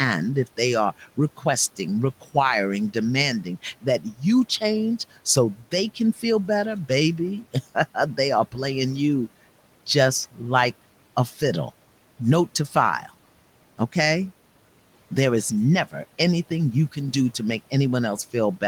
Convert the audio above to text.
And if they are requesting, requiring, demanding that you change so they can feel better, baby, they are playing you just like a fiddle. Note to file, okay? There is never anything you can do to make anyone else feel better